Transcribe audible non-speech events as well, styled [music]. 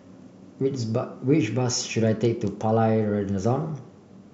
which [unintelligible] which bus should I take to Palais [unintelligible]